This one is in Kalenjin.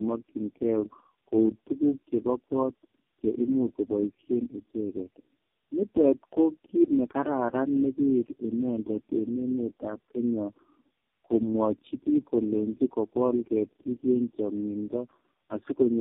cheimuchii kopaisheen eng koot ako kikenjii oiik eng kenya